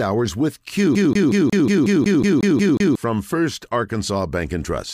hours with Cube from First Arkansas Bank and Trust,